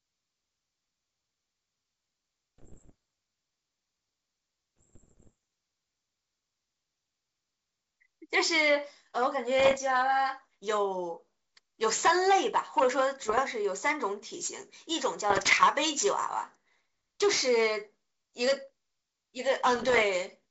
就是呃，我感觉吉娃娃有有三类吧，或者说主要是有三种体型，一种叫茶杯吉娃娃，就是一个一个嗯对，